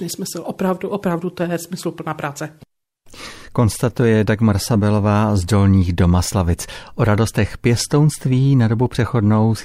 smysl. Opravdu, opravdu to je smysluplná práce. Konstatuje Dagmar Sabelová z Dolních Domaslavic. O radostech pěstounství na dobu přechodnou si